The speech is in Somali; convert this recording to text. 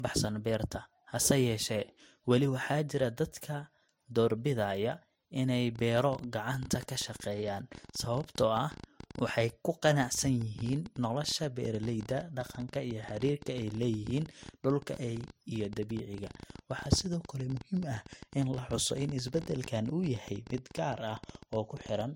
baxsan beerta. Hase yeeshee, weli waxaa jira dadka doorbidaya inay beero gacanta ka shaqeeyaan, sababtoo ah waxay ku qanacsan yihiin nolosha beeraleyda dhaqanka iyo xiriirka ay leeyihiin dhulka iyo dabiiciga. Waxaa sidoo kale muhiim ah in la xuso in isbeddelkan uu yahay mid gaar ah oo ku xiran